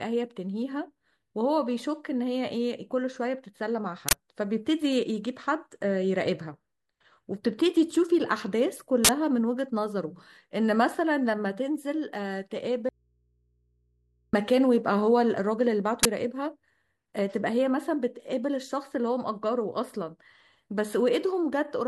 هي بتنهيها وهو بيشك ان هي ايه كل شوية بتتسلى مع حد فبيبتدي يجيب حد آه، يراقبها وبتبتدي تشوفي الأحداث كلها من وجهة نظره إن مثلا لما تنزل آه، تقابل مكان ويبقى هو الراجل اللي بعته يراقبها آه، تبقى هي مثلا بتقابل الشخص اللي هو مأجره أصلا بس وايدهم جت